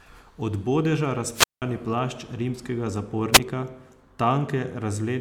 Od bodeža razparani plašč rimskega zapornika, tanke, razvlečene